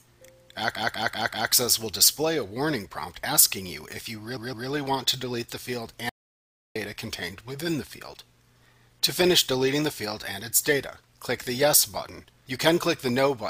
Access will display a warning prompt asking you if you really want to delete the field and data contained within the field. To finish deleting the field and its data, click the Yes button. You can click the No button